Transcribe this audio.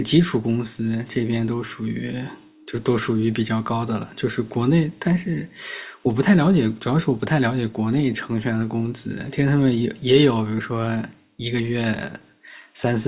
基础公司这边都属于就都属于比较高的了，就是国内，但是我不太了解，主要是我不太了解国内程序员的工资，听他们也也有，比如说一个月三四